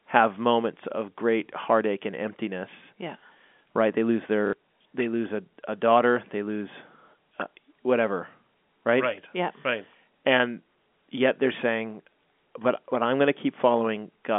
have moments of great heartache and emptiness. Yeah. Right? They lose their they lose a, a daughter, they lose uh, whatever. Right? Right. Yeah. Right. And yet they're saying but but I'm going to keep following